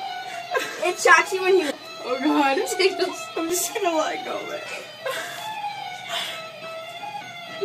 it shocks you when you Oh god. I'm just gonna let go of it.